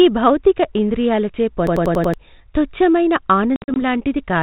భౌతిక ఇంద్రియాలచే తుఛ్ఛమైన ఆనందం లాంటిది